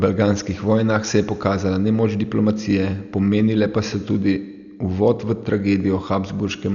balkanskih vojnah se je pokazala nemoč diplomacije, pomenile pa so tudi uvod v tragedijo habsburške